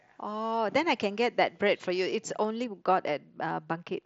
orh then I can get that bread for you it's only got at uh